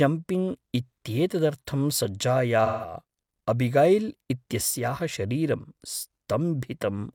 इत्येतदर्थं सज्जायाः अबिगैल् इत्यस्याः शरीरं स्तम्भितम्